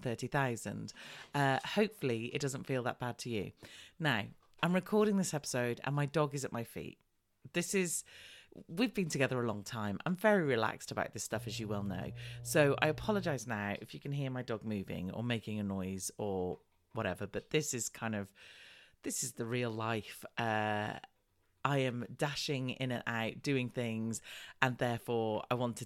30,000. Uh, hopefully, it doesn't feel that bad to you. Now, I'm recording this episode, and my dog is at my feet. This is, we've been together a long time. I'm very relaxed about this stuff, as you well know. So I apologize now if you can hear my dog moving or making a noise or whatever, but this is kind of, this is the real life. Uh, I am dashing in and out, doing things, and therefore I wanted